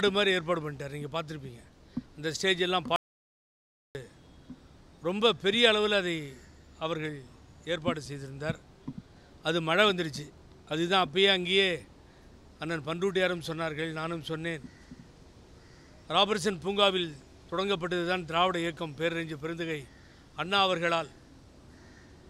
மாதிரி ஏற்பாடு பண்ணிட்டார் நீங்கள் பார்த்துருப்பீங்க அந்த ஸ்டேஜ் எல்லாம் ரொம்ப பெரிய அளவில் அதை அவர்கள் ஏற்பாடு செய்திருந்தார் அது மழை வந்துருச்சு அதுதான் அப்பயே அங்கேயே அண்ணன் பண்ரூட்டியாரும் சொன்னார்கள் நானும் சொன்னேன் ராபர்சன் பூங்காவில் தொடங்கப்பட்டதுதான் திராவிட இயக்கம் பேரறிஞ்சு பெருந்தகை அண்ணா அவர்களால்